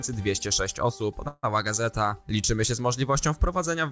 5206 osób, podała gazeta. Liczymy się z możliwością wprowadzenia wprowadzenia w